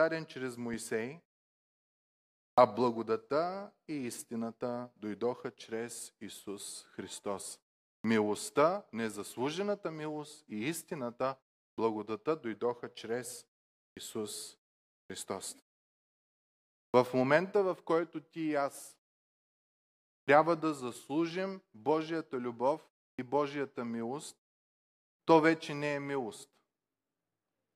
даден чрез Моисей, а благодата и истината дойдоха чрез Исус Христос. Милостта, незаслужената милост и истината, благодата дойдоха чрез Исус Христос. В момента, в който ти и аз трябва да заслужим Божията любов и Божията милост, то вече не е милост.